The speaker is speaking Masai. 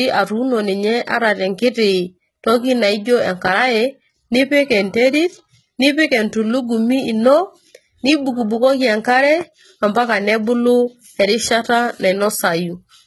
atuuno ninye ata tenkiti toki naijo enkarae, nipik enterit, nipik entulugumi ino, nibukbukoki enkare, ambaka nebulu erishata nainosayu.